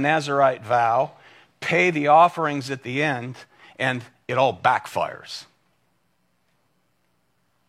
Nazarite vow, pay the offerings at the end, and it all backfires.